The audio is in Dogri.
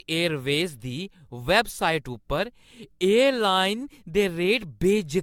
एयरवेज दी वैबसाइट उप्पर एयरलाइन दे रेट बेजकीनी